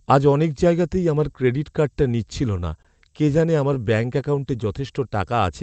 আজ অনেক জায়গাতেই আমার ক্রেডিট কার্ডটা নিচ্ছিল না। কে জানে আমার ব্যাঙ্ক অ্যাকাউন্টে যথেষ্ট টাকা আছে